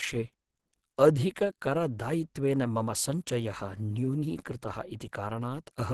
वर्षे अधिककरदायित्वेन मम सञ्चयः न्यूनीकृतः इति कारणात्